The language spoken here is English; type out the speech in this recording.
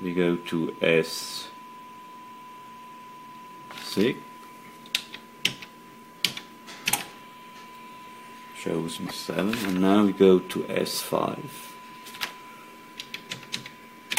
we go to S6 shows 7 and now we go to S5